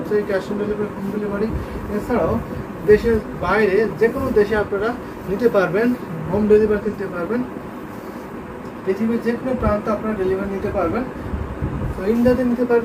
জায়গায় cash on delivery home delivery এছাড়াও দেশের বাইরে যে কোনো দেশে আপনারা নিতে পারবেন হোম ডেলিভারি কিনতে পারবেন পৃথিবীর যে কোনো প্রান্ত আপনারা ডেলিভারি নিতে পারবেন তো ইন্ডিয়াতে নিতে পারবেন